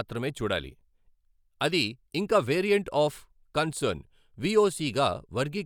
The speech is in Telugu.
మాత్రమే చూడాలి, అది ఇంకా వేరియంట్ అఫ్ కన్సర్న్ విఓసి గా వర్గీకరణ